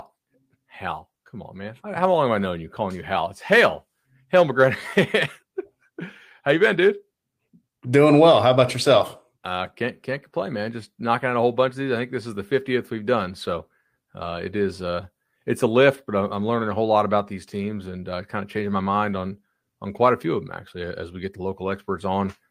Hal, come on, man. How long have I known you? Calling you Hal? It's Hale, Hale McGranahan. How you been, dude? Doing well. How about yourself? Uh, can't can't complain, man. Just knocking out a whole bunch of these. I think this is the fiftieth we've done, so uh, it is uh, it's a lift, but I'm, I'm learning a whole lot about these teams and uh, kind of changing my mind on on quite a few of them, actually, as we get the local experts on